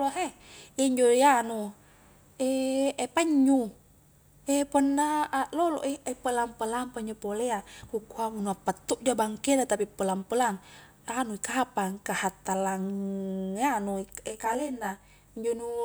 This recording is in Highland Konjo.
heh, iyanjo anu pannyu', punna aklolo i pelang-peang pa injo polea, ku kua mo nu appa tokja bangkeng na tapi pelang-pelang anui kapang ka hattalang anui kalengna, injo nu